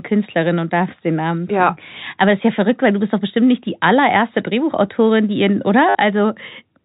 Künstlerin und darfst den Namen tragen. Ja. Aber das ist ja verrückt, weil du bist doch bestimmt nicht die allererste Drehbuchautorin, die ihren, oder? Also